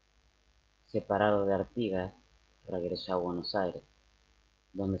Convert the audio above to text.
Separado de Artigas, regresó a Buenos Aires, donde